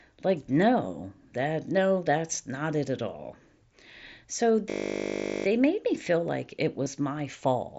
Like, no, that, no, that's not it at all. So they made me feel like it was my fault.